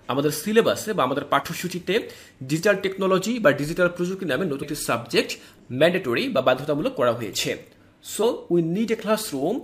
আমাদের সিলেবাসে বা আমাদের পাঠ্যসূচিতে ডিজিটাল টেকনোলজি বা ডিজিটাল প্রযুক্তি নামে নতুন একটি সাবজেক্ট ম্যান্ডেটরি বা বাধ্যতামূলক করা হয়েছে so we need a classroom